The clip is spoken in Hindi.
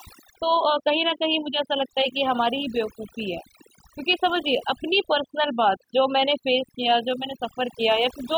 तो अ, कहीं ना कहीं मुझे ऐसा लगता है कि हमारी ही बेवकूफी है क्योंकि समझिए अपनी पर्सनल बात जो मैंने फेस किया जो मैंने सफर किया या फिर जो